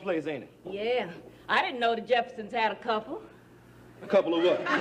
Plays, ain't it? Yeah. I didn't know the Jeffersons had a couple. A couple of